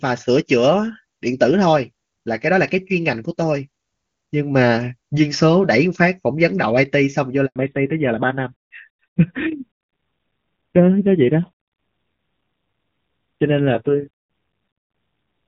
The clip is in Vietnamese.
và sửa chữa điện tử thôi là cái đó là cái chuyên ngành của tôi nhưng mà duyên số đẩy một phát phỏng vấn đậu IT xong vô làm IT tới giờ là ba năm đó nó vậy đó cho nên là tôi